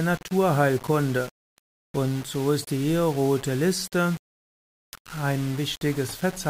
Naturheilkunde. Und so ist die rote Liste ein wichtiges